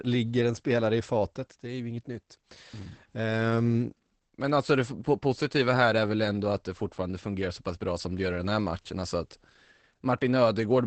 ligger en spelare i fatet, det är ju inget nytt. Mm. Ehm, men alltså det positiva här är väl ändå att det fortfarande fungerar så pass bra som det gör i den här matchen. Alltså att Martin Ödegård